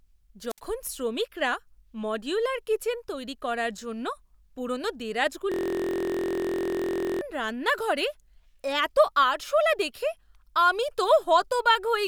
যখন শ্রমিকরা modular kitchen তৈরি করার জন্য পুরোনো দেরাজগুলো রান্নাঘরে এত আরশোলা দেখে আমি তো হতবাক হয়ে